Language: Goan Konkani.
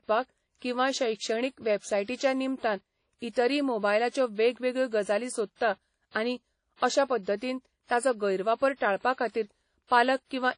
सोदपाक किंवां शैक्षणीक वेबसायटीच्या निमतान इतरी मोबायलाच्यो वेगवेगळ्यो गजाली सोदता आणी अशा पद्दतीन ताजो गैर वापर टाळपा खातीर पालक किंवां